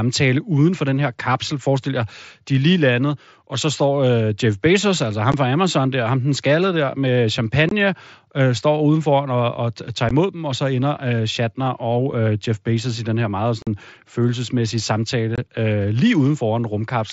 samtale uden for den her kapsel, forestil jer, de er lige landet, og så står øh, Jeff Bezos, altså ham fra Amazon der, ham den skaldede der med champagne, øh, står udenfor og, og tager imod dem, og så ender øh, Shatner og øh, Jeff Bezos i den her meget sådan, følelsesmæssige samtale øh, lige udenfor rumkapslen.